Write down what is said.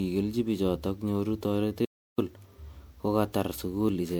kokileji bichotok nyoru toretet tugul kokatar sugul